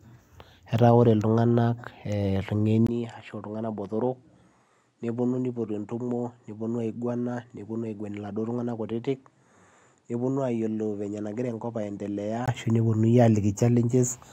etaa oree ilntung'anak botorok nepuonuu nipotuu entumoo nirvana niguen iladuo tunganak kutitiik neyiolouu venye nagiraa enkop eyendelea nalikni